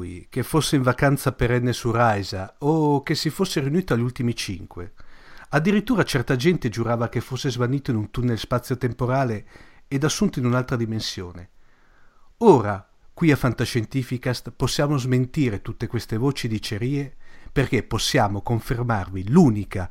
lui, che fosse in vacanza perenne su Raisa o che si fosse riunito agli ultimi cinque. Addirittura certa gente giurava che fosse svanito in un tunnel spazio-temporale ed assunto in un'altra dimensione. Ora, qui a Fantascientificast, possiamo smentire tutte queste voci dicerie perché possiamo confermarvi l'unica,